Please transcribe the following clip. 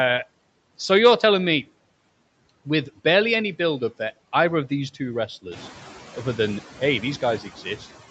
Uh, so you're telling me, with barely any build up that either of these two wrestlers, other than, hey, these guys exist.